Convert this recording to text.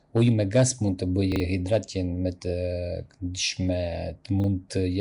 Uji me gaz mund ta bëjë hidratajen më të këndshme dhe mund të